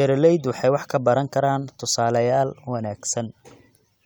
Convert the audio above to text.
Beeraleydu waxay wax ka baran karaan tusaalayaal wanaagsan.